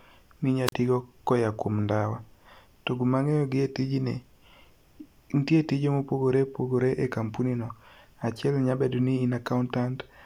minyatigo koya kuom ndawa. To gumag'eyo gi e tijni, nitie tije mopogre opogre e kampuni no. Achiel nyabedo ni in accountant,